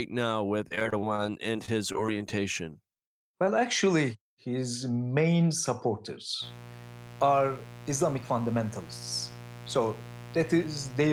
now with Erdogan and his orientation? Well, actually, his main supporters are Islamic fundamentalists. So that is their